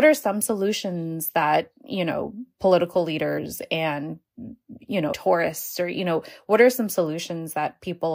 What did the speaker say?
are some solutions that, you know, political leaders and, you know, tourists or, you know, what are some solutions that people